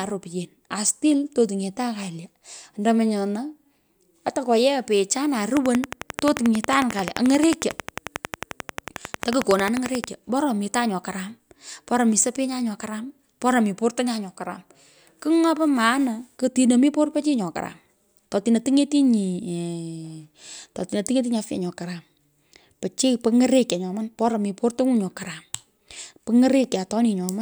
ropyen. a still tu tuny’etun kalya. Ando munyona. ata koyean peghechan aaruwon to tung’etan kalya. Any’orekyo. taju konanin ny’oreko bora omiton nyo karam. bora mi sopyenan nyo karam. bora mi portonyan nyo karam. Kigh nyo po maama. ku otino mi porpo chi nyo karam. To tino tiny’etinyi eee totino tiny’etinyi afya karam. poichiy po ny’orekyo nyoman bora mi portany’o nyo karam po ng’orekyo atoni nyoman.